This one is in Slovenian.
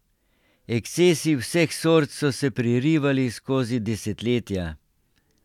Ekscesi vseh sort so se prerivali skozi desetletja.